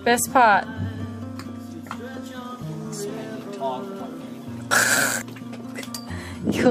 Best part. You're